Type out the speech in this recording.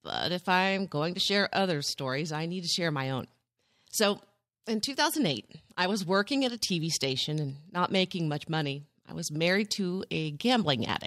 but if I'm going to share other stories, I need to share my own. So in 2008, I was working at a TV station and not making much money. I was married to a gambling addict.